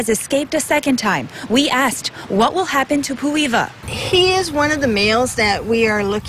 escaped a second time, we asked what will happen to Puiwa. He is one of the males that we are looking